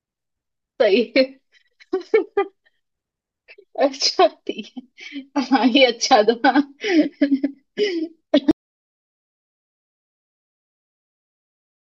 सही है अच्छा ठीक है हाँ ये अच्छा था